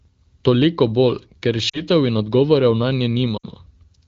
Toliko bolj, ker rešitev in odgovorov nanje nimamo.